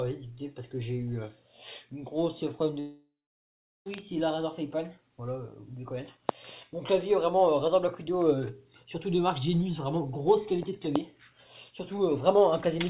vide, parce que j'ai eu une grosse problème de souris, c'est la Razor Taipan. voilà, vous devez connaître. Mon clavier, vraiment, Razor Black Widow surtout de marque Genius, vraiment grosse qualité de clavier. Surtout euh, vraiment un clavier